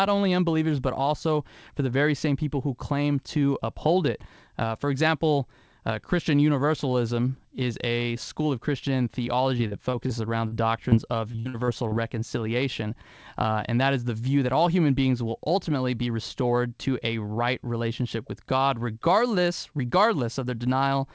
only unbelievers but also for the very same people who claim to uphold it. Uh, for example, uh, Christian universalism is a school of Christian theology that focuses around the doctrines of universal reconciliation. Uh, and that is the view that all human beings will ultimately be restored to a right relationship with God, regardless, regardless of their denial